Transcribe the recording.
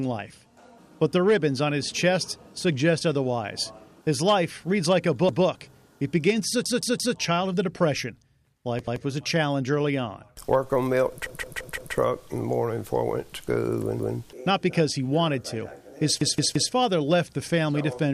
life. But the ribbons on his chest suggest otherwise. His life reads like a book. It begins as a child of the Depression. Life was a challenge early on. Work on milk truck in the morning before I went to school. And Not because he wanted to. His father left the family to fend